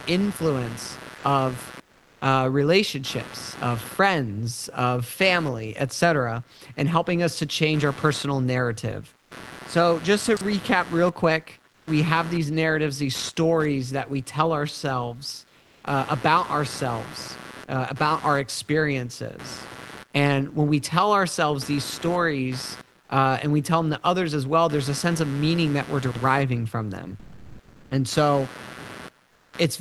influence of uh, relationships, of friends, of family, etc., and helping us to change our personal narrative. So, just to recap real quick, we have these narratives, these stories that we tell ourselves uh, about ourselves uh, about our experiences. And when we tell ourselves these stories uh, and we tell them to others as well, there's a sense of meaning that we're deriving from them. And so it's